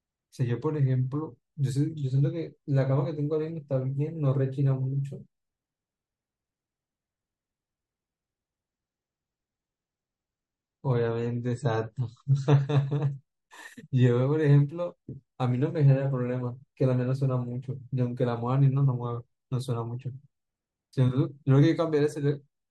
sea, yo, por ejemplo, yo, sí- yo siento que la cama que tengo ahora mismo está bien, no rechina mucho. Obviamente, exacto. Yo, por ejemplo, a mí no me genera problema que la mía no suena mucho. Y aunque la mueva ni no, no mueve, no suena mucho. Sí, lo lo que cambiaría es el,